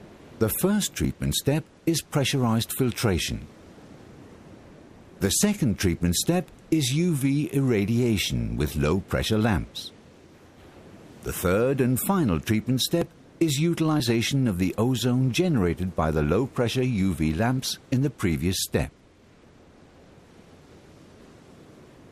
The first treatment step is pressurized filtration. The second treatment step is UV irradiation with low pressure lamps. The third and final treatment step is utilization of the ozone generated by the low-pressure UV lamps in the previous step.